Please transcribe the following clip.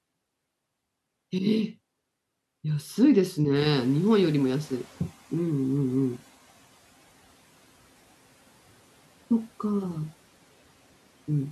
えー、安いですね。日本よりも安い。うんうんうん。そっか。うん。